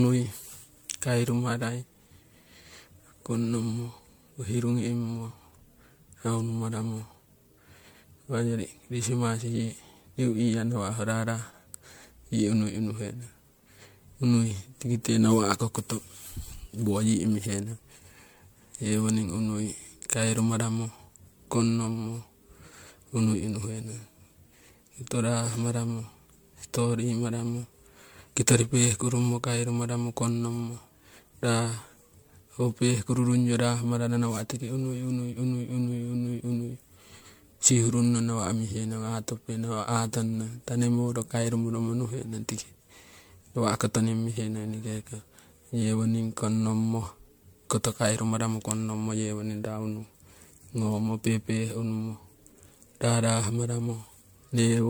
unui kairumarai kongnommo hirugi umimo raunu maramo impa ongyori christmas yii new year nawa' ho rah rahah ngung unui unuhenong unui tikite nawa'ko koto woo yii imihe nong, yewoning unui kauru maramo kongnommo unui unuhenong. Koto rah mararmo sitori maramo, kitori peh kurummo kairumaramo kongnommo ho pehkuru rungyo rahmaramo nawa' tiki unui sihurunno nawa' mihenong atope, nawa' atonno tanimoro kairu moromo nuhenong tiki. Nawa' kotoning mihenong eneke ko yewoning konnomo koto kairumaramo kongnommo yewoning raunu ngommo pehpeh unumo rahrah maramo